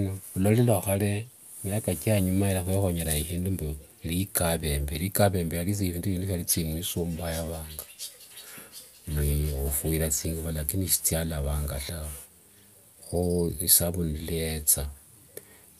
Lwali luakhale miaka thianyuma alia khwekhonyeranga eshindu mbu likavembe, likavembe shiali shindu shiavayavanga. Nofuira thinguvo lakini sichialavanga taa. Kho isabuni luyetha